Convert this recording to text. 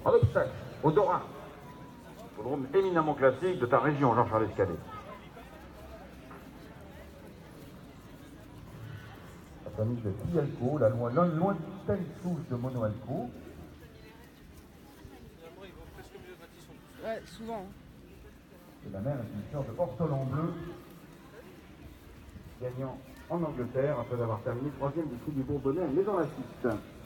en obstacle, odorat. Podrome éminemment classique de ta région, Jean-Charles Escalet. La famille de Pialco, la loin, telle de Monoalco, Ouais, souvent. Et hein. la une sculpture de porcelan bleu, gagnant en Angleterre après avoir terminé troisième du coup du Bourbonnais mais dans La